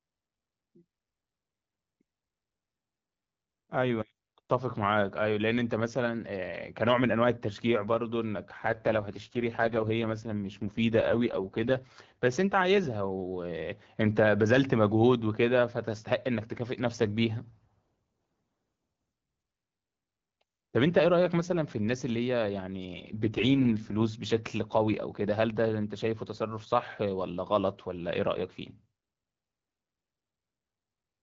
ايوه اتفق معاك ايوه لان انت مثلا آه، كنوع من انواع التشجيع برضو انك حتى لو هتشتري حاجه وهي مثلا مش مفيده قوي او كده بس انت عايزها وانت بذلت مجهود وكده فتستحق انك تكافئ نفسك بيها طب انت ايه رايك مثلا في الناس اللي هي يعني بتعين فلوس بشكل قوي او كده هل ده انت شايفه تصرف صح ولا غلط ولا ايه رايك